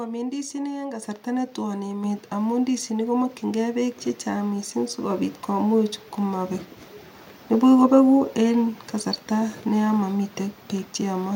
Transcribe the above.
komiin ndisinik en kasarta netwon emeet amun ndisinik komakyinge peek chechang' misiing' sikopiit komuch komapeg, nipuch kopegu en kasarta neyon momiten peek cheyomotin